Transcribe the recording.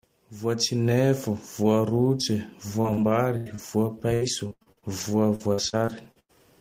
Voatsinefo, voarotse, voambary, voapaiso, voan'ny voasary.